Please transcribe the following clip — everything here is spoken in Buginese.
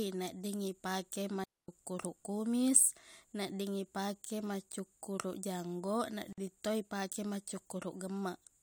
nedding ipake maccukkuruq kumis nedding ipake maccukkuruq janggoq neddingto ipake maccukkuruq gemmeq